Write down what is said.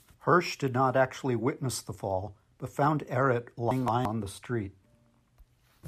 Hirsch did not actually witness the fall but found Ehret lying on the street.